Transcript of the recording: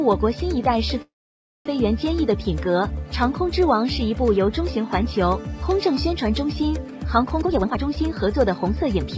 我国新一代试飞员坚毅的品格。《长空之王》是一部由中型环球空政宣传中心、航空工业文化中心合作的红色影